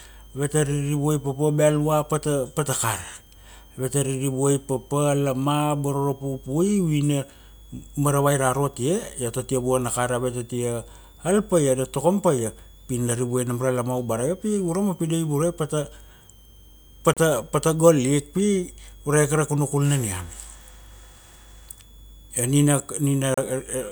ave ta riri vuai papa, bea lua pata, pata kar. Ave ta riri vuai papa a lama aboro ra pupui uine maravai ra rot ie, io ta tia vuana kar ave ta tia al pa ia, da tokom pa ia pi na rivue nam ra lama ubara io pi urama pi da ivure pa ta, pa ta gol ik pi ureke ra kunukul na nian.